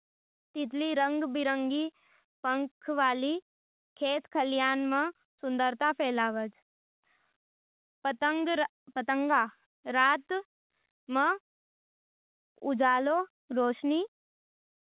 तितली, रंग-बिरंगी पंखां वाली, खेत-खलियान में सुंदरता फैलावे। पतंगा रात में उजली रोशनी